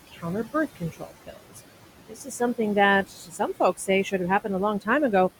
counter birth control pills. This is something that some folks say should have happened a long time ago,